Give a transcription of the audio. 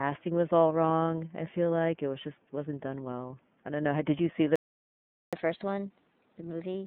casting was all wrong. I feel like it was just wasn't done well. I don't know. Had- Did you see the first one, the movie?